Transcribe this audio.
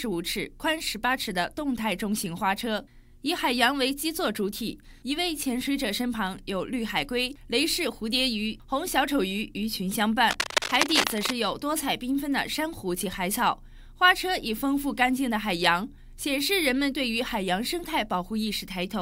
十五尺、宽十八尺的动态中型花车，以海洋为基座主体，一位潜水者身旁有绿海龟、雷氏蝴蝶鱼、红小丑鱼鱼群相伴，海底则是有多彩缤纷的珊瑚及海草。花车以丰富干净的海洋。显示人们对于海洋生态保护意识抬